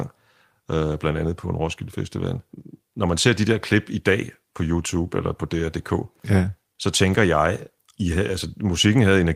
øh, blandt andet på en Roskilde Festival. Når man ser de der klip i dag på YouTube eller på DR.dk, ja så tænker jeg, I havde, altså, musikken havde